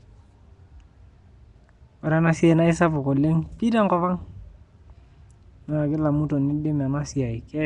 Ore enasiai naisapuk oleng pi tenkop ang, na kila mtu nidim enasiai. Keesi